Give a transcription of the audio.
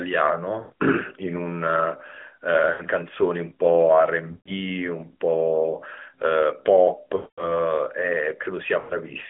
l'italiano in, un, eh, canzoni un po' R&B, un po' eh, pop, eh, e credo sia bravissimo.